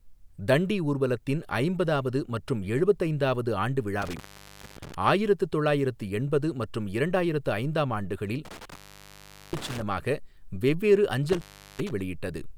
தண்டி ஊர்வலத்தின் ஐம்பதாவது மற்றும் எழுபத்து ஐந்தாவது ஆண்டு விழாவையொட்டி, ஆயிரத்து தொள்ளாயிரத்து எண்பது மற்றும் இரண்டாயிரத்து ஐந்தாம் ஆண்டுகளில் சின்னமாக வெவ்வேறு அஞ்சல் வெளியிட்டது.